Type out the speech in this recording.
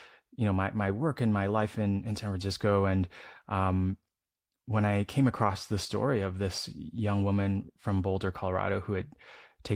you know my my work and my life in in San Francisco and um, when I came across the story of this young woman from Boulder, Colorado who had taken